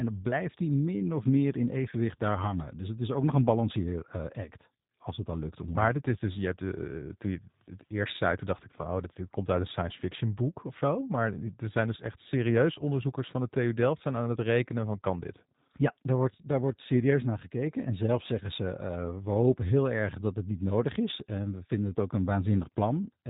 dan blijft hij min of meer in evenwicht daar hangen. Dus het is ook nog een balanceeract. Eh, act als het dan lukt om. Maar dit is dus, je hebt eh, toen je het eerst zei, toen dacht ik van, oh, dit, dit komt uit een science fiction boek of zo. Maar er zijn dus echt serieus onderzoekers van de TU Delft zijn aan het rekenen van, kan dit? Ja, daar wordt, daar wordt serieus naar gekeken. En zelf zeggen ze, eh, we hopen heel erg dat het niet nodig is. En we vinden het ook een waanzinnig plan.